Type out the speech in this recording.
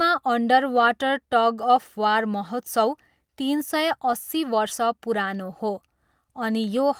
underwater tug of war महोत्सव तिन सय अस्सी वर्ष पुरानो हो, अनि यो